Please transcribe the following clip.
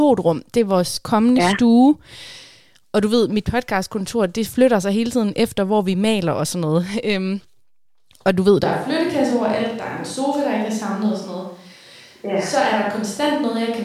depotrum. Det er vores kommende ja. stue. Og du ved, mit podcastkontor, det flytter sig hele tiden efter, hvor vi maler og sådan noget. Øhm, og du ved, der er flyttekasser overalt, der er en sofa, der ikke er samlet og sådan noget. Ja. Så er der konstant noget, jeg kan